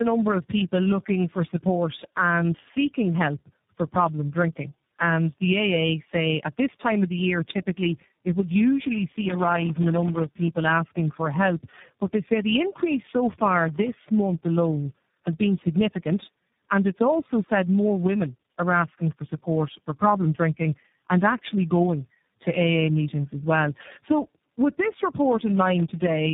the number of people looking for support and seeking help for problem drinking. And the AA say at this time of the year, typically, it would usually see a rise in the number of people asking for help. But they say the increase so far this month alone has been significant. And it's also said more women are asking for support for problem drinking and actually going to AA meetings as well. So, with this report in mind today,